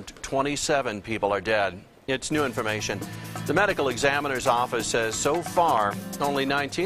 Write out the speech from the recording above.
27 people are dead. It's new information. The medical examiner's office says so far only 19